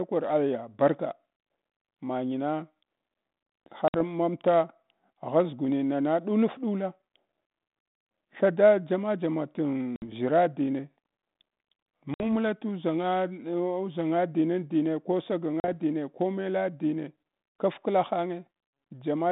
kor aya barka manyana har mamta agha ʒgumina na ɗuluf ɗula thada jama jama t’ ʒshira dine mungmala tuʒanga uʒanga dinan dine ko saganga dine ko mela dine kaf kla hange jama